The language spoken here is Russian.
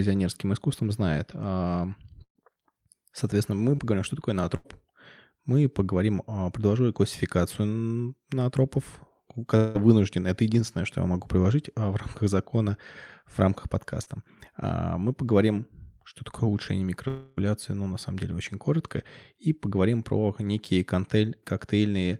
визионерским искусством, знает. А, соответственно, мы поговорим, что такое натроп. Мы поговорим, а, предложу классификацию натропов, которые вынужден, это единственное, что я могу приложить а, в рамках закона, в рамках подкаста. Мы поговорим, что такое улучшение микроциркуляции, ну, на самом деле, очень коротко, и поговорим про некие коктейль, коктейльные